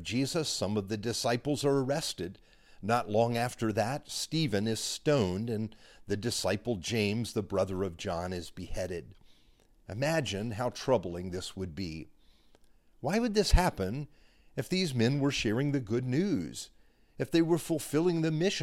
Jesus, some of the disciples are arrested. Not long after that, Stephen is stoned, and the disciple James, the brother of John, is beheaded. Imagine how troubling this would be. Why would this happen if these men were sharing the good news, if they were fulfilling the mission